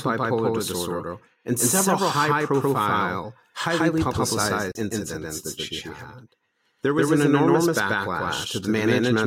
with bipolar disorder and several high profile, highly publicized incidents that she had. There was an enormous backlash to the management